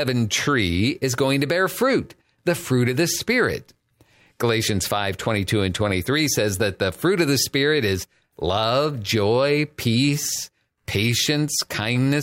heaven tree is going to bear fruit, the fruit of the Spirit. Galatians 5 22 and 23 says that the fruit of the Spirit is love, joy, peace, patience, kindness,